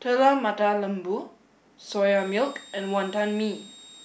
telur mata lembu soya milk and wantan mee